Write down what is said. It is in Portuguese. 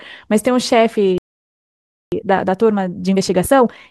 mas tem um chefe da, da turma de investigação